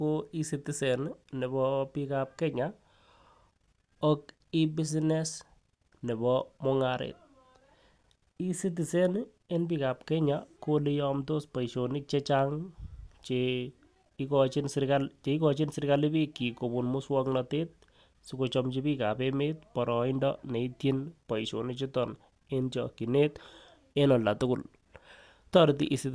ko ecitizen nii nebo bik ab Kenya ak ebusiness nebo mungaret. Ecitizen en bikab Kenya ko neiyomdos boishoni chechang cheikochi serikali cheikochi serikali bikchik kobut muswoknotet sikochomchi bik ab emet boroindo neityin boishoni chuton en chokinet en olda tukul. Toreti